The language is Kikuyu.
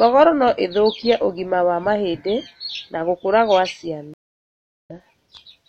Mbogoro noithũkie ũgima wa mahĩndĩ na gũkũra gwa ciana